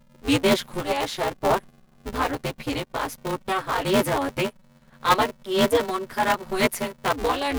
বিদেশ ঘুরে আসার পর ভারতে ফিরে পাসপোর্টটা হারিয়ে যাওয়াতে আমার কী যে মনখারাপ হয়েছে তা বলার